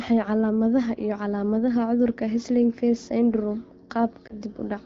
maxay calamadaha iyo calamadaha cudurka Whistling face syndrome, qaabka dib u dhac?